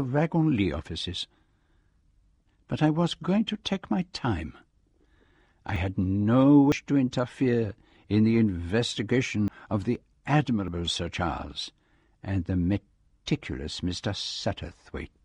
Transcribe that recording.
Wagon Lit offices. But I was going to take my time. I had no wish to interfere in the investigation of the admirable Sir Charles and the meticulous Mr. Satterthwaite.